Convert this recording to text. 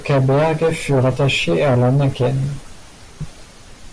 Caberg fut rattaché à Lanaken.